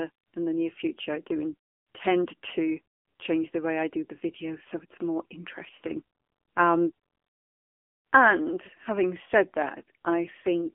the in the near future. I do intend to change the way I do the video so it's more interesting. Um, and having said that, I think